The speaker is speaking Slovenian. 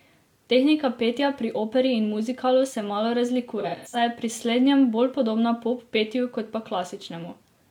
Tehnika petja pri operi in muzikalu se malo razlikuje, saj je pri slednjem bolj podobna pop petju kot pa klasičnemu.